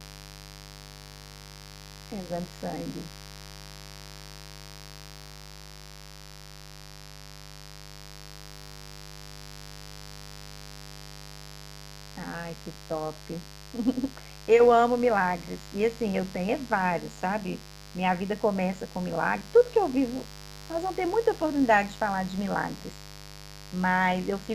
Exame de sangue. Ai, que top. Eu amo milagres. E assim, eu tenho é vários, sabe? Minha vida começa com milagre. Tudo que eu vivo, nós vamos ter muita oportunidade de falar de milagres. Mas eu fico